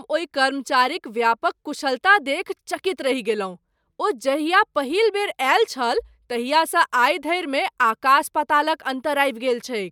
ओहि कर्मचारीक व्यापक कुशलता देखि चकित रहि गेलहुँ। ओ जहिया पहिल बेर आयल छल तहियासँ आइ धरिमे आकास पातालक अन्तर आबि गेल छैक।